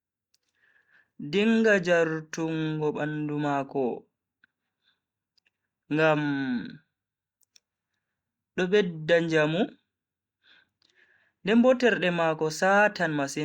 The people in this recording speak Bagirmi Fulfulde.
dinga jartungo bandu mako ngam do bedda njamu. den bo terde mako satan masin,